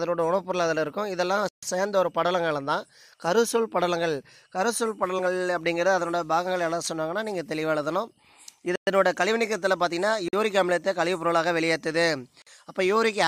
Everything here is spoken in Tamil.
அதனோட உணவுப்பொருள் அதில் இருக்கும் இதெல்லாம் சேர்ந்த ஒரு படலங்கள் தான் கருசூல் படலங்கள் கருசூல் படலங்கள் அப்படிங்கிறது அதனோட பாகங்கள் எல்லாம் சொன்னாங்கன்னா நீங்கள் தெளிவாக எழுதணும் இதனோட கழிவுநீக்கத்தில் பார்த்திங்கன்னா யூரிக் அமிலத்தை கழிவுப் பொருளாக வெளியேற்றுது அப்போ யூரிக்